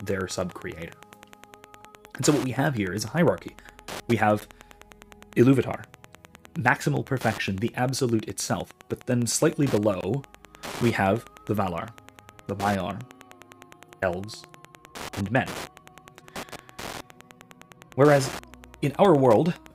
their sub-creator. And so what we have here is a hierarchy. We have Iluvatar. Maximal perfection, the absolute itself. But then slightly below, we have the Valar, the Maiar, elves, and men. Whereas in our world,